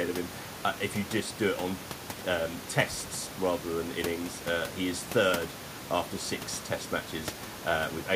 ahead of him. Uh, if you just do it on um, tests rather than innings. Uh, he is third after six test matches uh, with